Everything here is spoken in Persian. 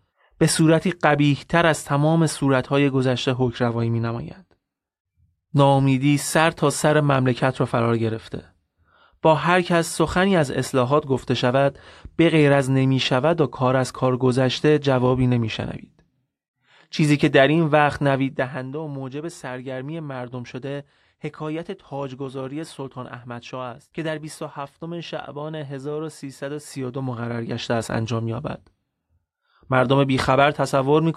به صورتی قبیه تر از تمام صورتهای گذشته حکروایی می نماید. نامیدی سر تا سر مملکت را فرار گرفته. با هر کس سخنی از اصلاحات گفته شود به غیر از نمی شود و کار از کار گذشته جوابی نمی شنوید. چیزی که در این وقت نوید دهنده و موجب سرگرمی مردم شده حکایت تاجگذاری سلطان احمد شاه است که در 27 شعبان 1332 مقرر گشته است انجام یابد. مردم بیخبر تصور